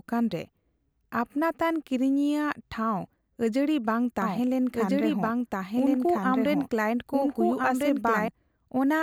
ᱫᱚᱠᱟᱱ ᱨᱮ ᱟᱹᱯᱱᱟᱹᱛᱟᱱ ᱠᱤᱨᱤᱧᱤᱭᱟᱹ ᱟᱜ ᱴᱷᱟᱣ ᱟᱡᱟᱹᱲᱤ ᱵᱟᱝ ᱛᱟᱸᱦᱮ ᱞᱮᱱ ᱨᱮᱦᱚᱸ, ᱩᱱᱠᱩ ᱟᱢᱨᱮᱱ ᱠᱞᱟᱭᱮᱱᱴ ᱠᱚ ᱦᱩᱭᱩᱜ ᱟᱥᱮ ᱵᱟᱝ ᱚᱱᱟ